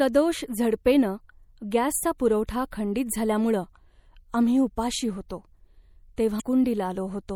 सदोष झडपेनं गॅसचा पुरवठा खंडित झाल्यामुळं आम्ही उपाशी होतो तेव्हा रडकुंडीला आलो होतो.